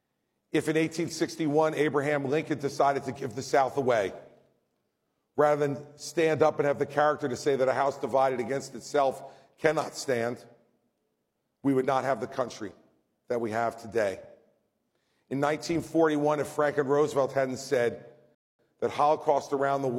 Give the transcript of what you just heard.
If in 1861 Abraham Lincoln decided to give the South away, rather than stand up and have the character to say that a house divided against itself cannot stand, we would not have the country that we have today. In 1941, if Franklin Roosevelt hadn't said, that Holocaust around the